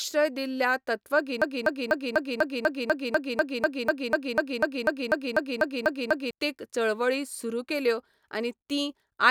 आश्रय दिल्ल्या तत्वगिन्यानी साहित्यीक चळवळी सुरू केल्यो आनी तीं